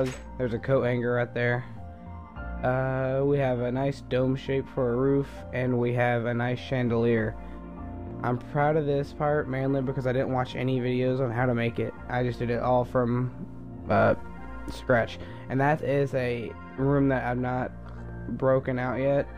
there's a coat hanger right there. Uh, we have a nice dome shape for a roof, and we have a nice chandelier. I'm proud of this part mainly because I didn't watch any videos on how to make it. I just did it all from uh, scratch. And that is a room that I've not broken out yet